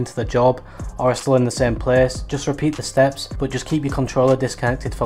into the job or are still in the same place, just repeat the steps, but just keep your controller disconnected for